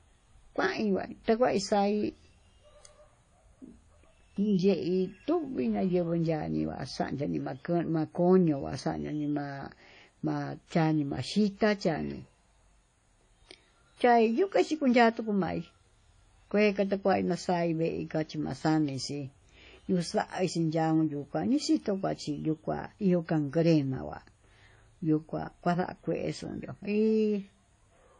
Kuain va'í takuin xaínye'í tukii nayenguo yaní, yanii kua xanchi yenguá njona'á nakoño vaxañii nima'a ma xhiani maxhitá ya'á ñii cha yuká xinko ñatumaí kué kata kuai maxai vee, vee kachí maxani xhí uxa'a xii yuu kua'í nakuí xhituu kuaxhi yuu kuá iho cangrena va'á yuu kuá kadakuexa'a ño'iin